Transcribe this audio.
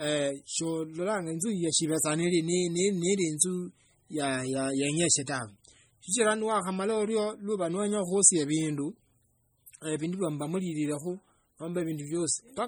so ol lang’a inzu iyo inzu iyo solola neeli inzu yainjeshi tawe sichila ne wakhamala orie nekhawenya khusia bindu bindu bali mulilekho nomba bindu biesi